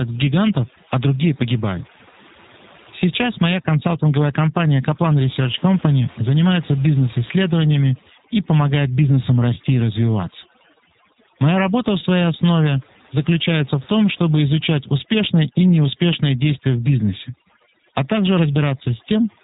в гигантов, а другие погибают? Сейчас моя консалтинговая компания Kaplan Research Company занимается бизнес-исследованиями и помогает бизнесам расти и развиваться. Моя работа в своей основе заключается в том, чтобы изучать успешные и неуспешные действия в бизнесе, а также разбираться с тем,